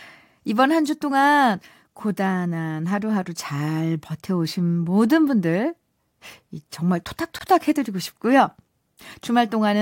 이번 한 주 동안 고단한 하루하루 잘 버텨오신 모든 분들 정말 토닥토닥 해드리고 싶고요. 주말 동안은